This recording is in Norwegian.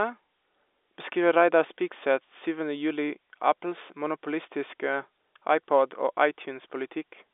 beskriver Reidar Spigseth 7. juli Apples monopolistiske iPod- og iTunes-politikk.